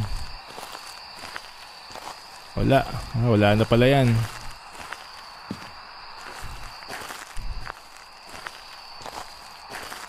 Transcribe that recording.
Wala. Ah, wala na pala yan.